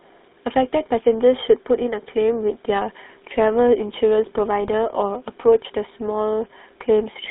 affected passengers should put in A claim with their travel insurance provider or approach the small claims